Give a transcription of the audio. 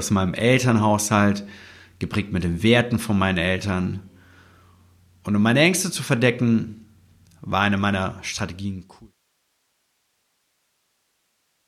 aus meinem Elternhaushalt, geprägt mit den Werten von meinen Eltern. Und um meine Ängste zu verdecken, war eine meiner Strategien, cool zu sein. Cool in der Schule. Deshalb